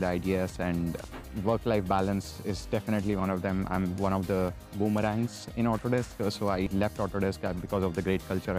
the ideas and work-life balance is definitely one of them. I'm one of the boomerangs in Autodesk, uh, so I left Autodesk uh, because of the great culture.